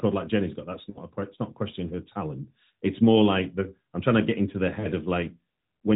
like Jenny's got. That's not a it's not questioning her talent. It's more like the I'm trying to get into the head of like when